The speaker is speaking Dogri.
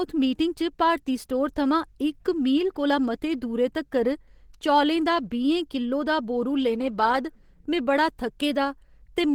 मीटिंग च भारती स्टोर थमां इक मील कोला मते दूरे तक्कर चौलें दा बीहें किल्लो दा बोरू लेने बाद में बड़ा थक्के दा ते